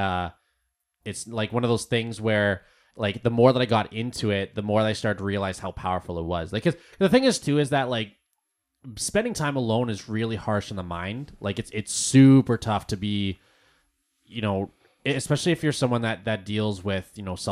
uh, it's like one of those things where like the more that I got into it, the more I started to realize how powerful it was. Like, cause the thing is too is that like spending time alone is really harsh on the mind. Like it's it's super tough to be, you know, especially if you're someone that that deals with you know